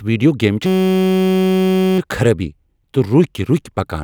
video گیمہ چھےٚ خرٲبی تہ رُکۍ رُکۍ پکان